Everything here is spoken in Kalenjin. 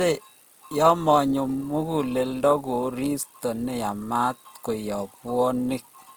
yamanyo muguleldo korsito neyamat koyob bwonik